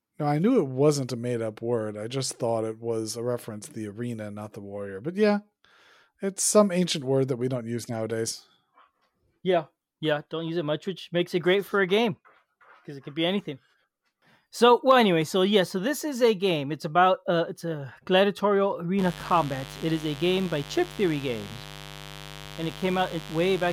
No, I knew it wasn't a made up word. I just thought it was a reference to the arena, not the warrior. But yeah, it's some ancient word that we don't use nowadays. Yeah, yeah, don't use it much, which makes it great for a game because it could be anything. So, well, anyway, so yeah, so this is a game. It's about uh, it's a gladiatorial arena combat. It is a game by Chip Theory Games, and it came out way back